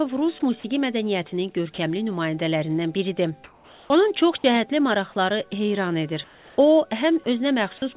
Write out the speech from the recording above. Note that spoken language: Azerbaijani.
rus musiqi mədəniyyətinin görkəmli nümayəndələrindən biridir. Onun çox cəhətli maraqları heyran edir. O, həm özünə məxsus